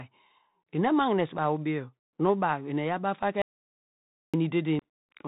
eni emagnese baw tebi yor, nu baw eni eyaw baw efar ke uyen i dede in